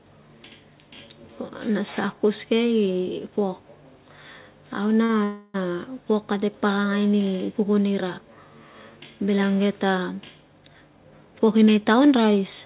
Akuske i pok au na pok kate pakangai ni pukun ira bilang ge ta pok irei taon rais